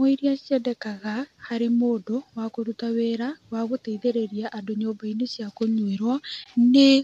iria ciendekaga harĩ mũndũ, wa kũruta wĩra, wa gũteithĩrĩria andũ nyũmba-inĩ cia kũnywĩro, nĩ